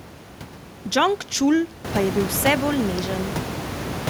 Džong Čul pa je bil vse bolj nežen.